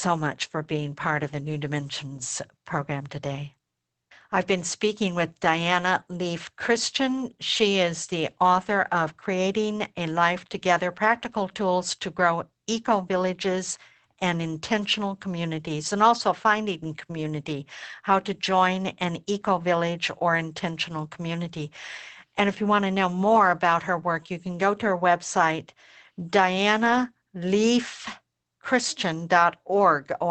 so much for being part of the New Dimensions program today. I've been speaking with Diana Leafe Christian. She is the author of Creating a Life Together Practical Tools to Grow Eco Villages and Intentional Communities, and also Finding Community How to Join an Eco Village or Intentional Community. And if you want to know more about her work, you can go to her website, dianaleafechristian.org.